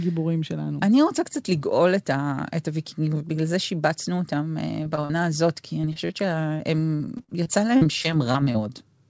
הגיבורים שלנו? אני רוצה קצת לגאול את, ה, את הוויקינגים, בגלל זה שיבצנו אותם uh, בעונה הזאת, כי אני חושבת שהם, יצא להם שם רע מאוד.